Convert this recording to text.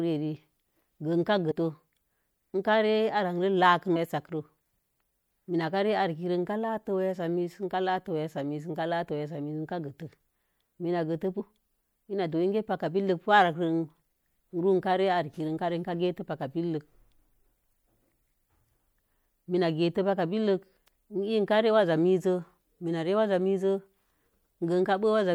reəre. Gə ben ekə gerte, ekə re ara a kaakən weesak rə, mii kə re arek re, ekə late weesak mii, ekə late weesak, mii ekə gəte, mikə gətekə, ina kə doo paka billək pu ang nk ree, ekə ree ekə gətə paka billək, i e əkə reə waza mii, mińa kə ɓəə waza mizzə, go nkə gaptə na waza